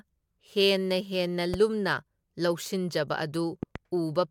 ꯍꯦꯟꯅ ꯍꯦꯟꯅ ꯂꯨꯝꯅ ꯂꯧꯁꯤꯟꯖꯕ ꯑꯗꯨ ꯎꯕ